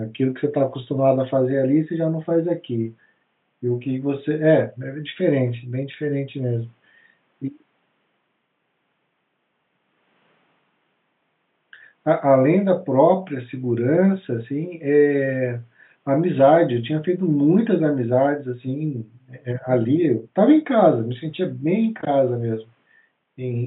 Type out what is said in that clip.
Aquilo que você está acostumado a fazer ali, você já não faz aqui. E o que você. É, é diferente, bem diferente mesmo. a- além da própria segurança, assim, é, amizade. Eu tinha feito muitas amizades, assim, é, ali. Eu estava em casa, me sentia bem em casa mesmo, em,